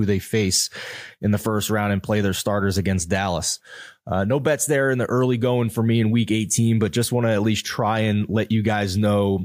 they face in the first round and play their starters against Dallas. Uh, no bets there in the early going for me in week 18, but just want to at least try and let you guys know